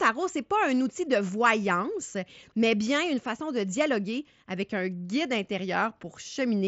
tarot, c'est pas un outil de voyance, mais bien une façon de dialoguer avec un guide intérieur pour cheminer